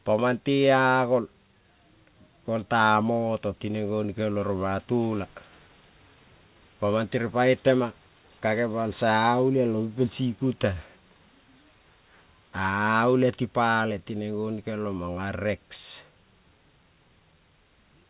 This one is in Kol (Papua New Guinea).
pa mante a gol golta moto tineng gonikelmo rong batola, pa man tereng pangoi temang kage baka-a-aolial opi pel sikut-e, a-aolial tipale tineng gonikelmo manga rex,